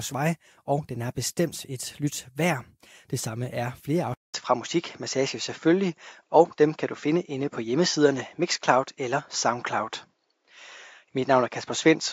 vej, og den er bestemt et lyt værd. Det samme er flere afsnit fra Musik Massage selvfølgelig, og dem kan du finde inde på hjemmesiderne Mixcloud eller Soundcloud. Mit navn er Kasper Svens,